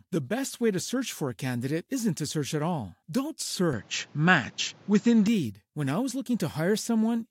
the best way to search for a candidate isn't to search at all. Don't search, match with Indeed. When I was looking to hire someone,